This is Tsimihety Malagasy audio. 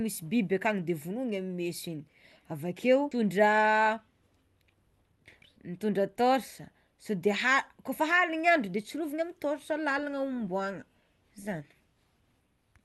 misy biby akagny de vonoiny amy meso igny, avakeo mitondra mitondra tôrsa sode ha- kôfa haligny ny andro de tsiloviny amy tôrsa lalagna homboagna zany.